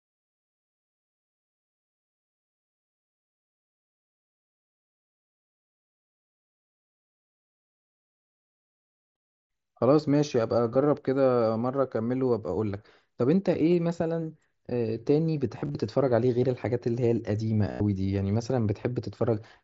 خلاص ماشي ابقى اجرب كده مره اكمله وابقى اقول لك طب انت ايه مثلا آه، تاني بتحب تتفرج عليه غير الحاجات اللي هي القديمه قوي دي يعني مثلا بتحب تتفرج